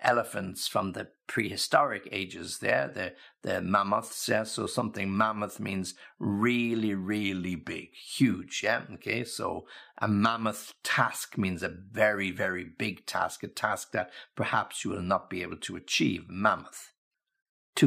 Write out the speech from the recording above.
elephants from the prehistoric ages there, they're, they're mammoths, yeah. So something mammoth means really, really big, huge, yeah. Okay, so a mammoth task means a very, very big task, a task that perhaps you will not be able to achieve, mammoth. To